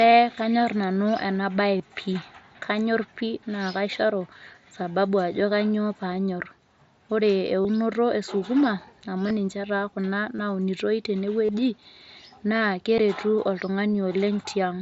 Olee kanyor nau eena baye pii, kanyor pii naa kaishoru sababu aajo kanyoo peyie anyor. Oore eunoto e sukuma amuu ninche taa kuuna naunitoi teene wueji, naa keretu oltung'ani oleng tiang'